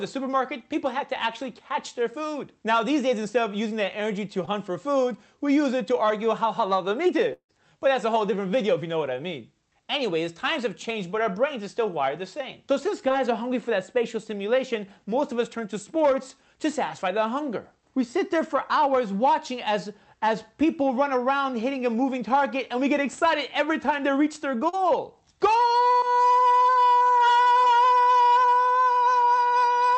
the supermarket, people had to actually catch their food. Now, these days, instead of using that energy to hunt for food, we use it to argue how halal the meat is. But that's a whole different video if you know what I mean. Anyways, times have changed, but our brains are still wired the same. So since guys are hungry for that spatial stimulation, most of us turn to sports to satisfy that hunger. We sit there for hours watching as as people run around hitting a moving target and we get excited every time they reach their goal. Goal!